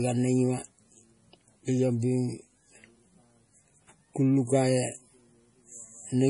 gal neng ima. Kengiong ping kulung kae neng